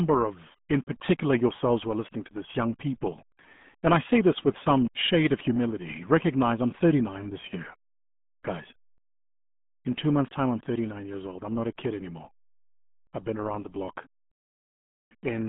number of, in particular yourselves who are listening to this, young people, and I say this with some shade of humility, recognize I'm 39 this year, guys. In two months' time, I'm 39 years old. I'm not a kid anymore. I've been around the block. In